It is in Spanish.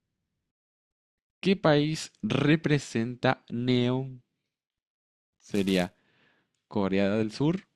¿Qué país representa Neon? Sería Corea del Sur,